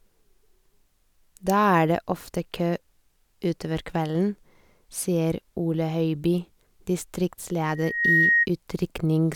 Da er det ofte kø utover kvelden, sier Ole Høiby, distriktsleder i